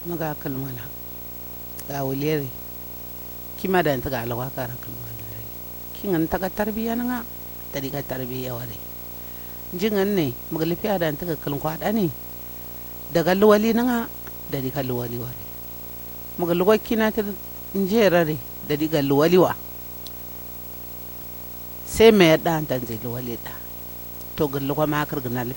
Mah ga kal nmwahah ga wuliyari ki mada ati ga lukiwa kara kal nmwalari, ki ngani taka tarbi nnukha tadi kah tarbiwari a nji ngani magu lifiyada ati gu kul nkirada ni, daka luwali ncha dadika luwaliwari. mah gu lukwa ki nati njiryarari dadiga luwaliw sai miyarda anta nzi luwalida toh gur lukwa maƙur guna